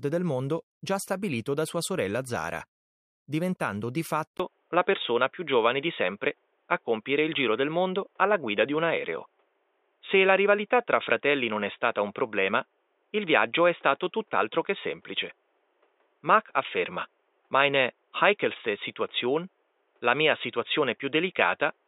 del mondo già stabilito da sua sorella Zara, diventando di fatto la persona più giovane di sempre a compiere il giro del mondo alla guida di un aereo. Se la rivalità tra fratelli non è stata un problema, il viaggio è stato tutt'altro che semplice. Mack afferma: Meine heikelste Situation, la mia situazione più delicata,